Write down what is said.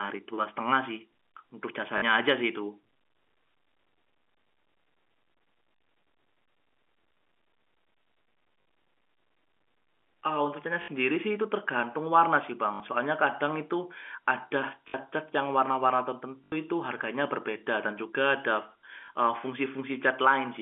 hari dua setengah sih untuk jasanya aja sih itu. Ah, untuk catnya sendiri sih itu tergantung warna sih Bang. Soalnya kadang itu ada cat-cat yang warna-warna tertentu itu harganya berbeda dan juga ada eh, fungsi-fungsi cat lain sih.